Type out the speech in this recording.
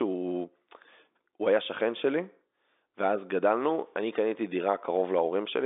שהוא... הוא היה שכן שלי, ואז גדלנו, אני קניתי דירה קרוב להורים שלי,